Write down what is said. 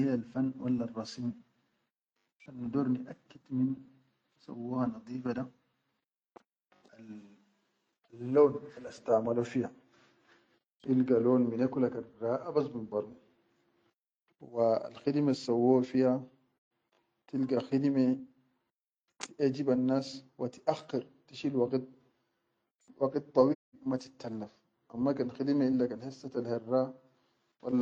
hilal fan walla rasi an nidor naʼaqid min sawwoha nadife di da al lon astamolo fi ha tilga lon minne kula kan raʼa bin barum wa al khidime sawwo fiha tilga khidime taʼejiban nas wa tiʼakhir tashil waqit dawil matiltallaf amma kan khidime kan hassatal herra, walla